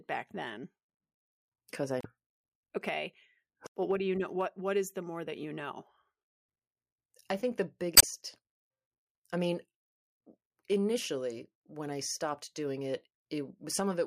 back then? Cuz I Okay. But what do you know what what is the more that you know? I think the biggest I mean, initially when I stopped doing it, it some of it